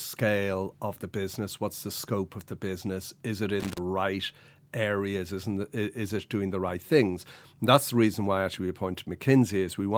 scale of the business? What's the scope of the business? Is it in the right areas is, is it doing the right things? And that's the reason why actually we appointed McKinsey is we